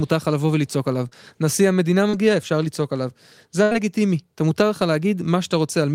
מותר לך לבוא ולצעוק עליו. נשיא המדינה מגיע, אפשר לצעוק עליו. זה הלגיטימי. אתה מותר לך להגיד מה שאתה רוצה על מי